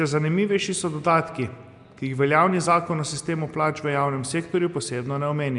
zanimivejši so dodatki, ki jih veljavni zakon o sistemu plač v javnem sektorju posebno ne omenja.